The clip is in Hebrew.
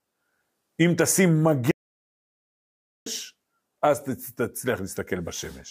אם תשים מגן לשמש, אז תצליח להסתכל בשמש.